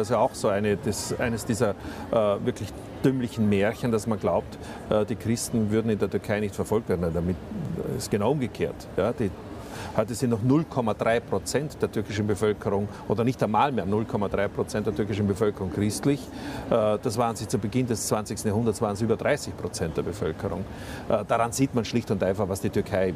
also auch so eine, das, eines dieser äh, wirklich dümmlichen Märchen, dass man glaubt, äh, die Christen würden in der Türkei nicht verfolgt werden. Damit ist genau umgekehrt. Ja? Die Heute sind noch 0,3 Prozent der türkischen Bevölkerung oder nicht einmal mehr 0,3 Prozent der türkischen Bevölkerung christlich. Äh, das waren sie zu Beginn des 20. Jahrhunderts, waren sie über 30 Prozent der Bevölkerung. Äh, daran sieht man schlicht und einfach, was die Türkei